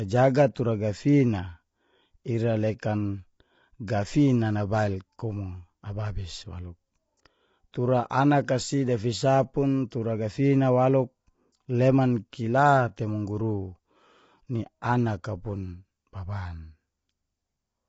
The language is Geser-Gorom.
tajaga tura gafin a ira lekan gafin a nabail kumu ababis waluk. Tura anak si dafisa pun tura gafin a waluk, leman kila te mungguru nia anak pun baban.